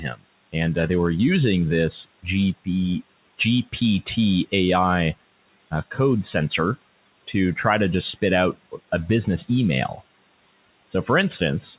him, and uh, they were using this GP GPT AI uh, code sensor to try to just spit out a business email. So, for instance,